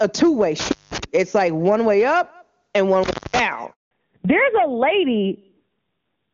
a two-way It's like one way up and one down. There's a lady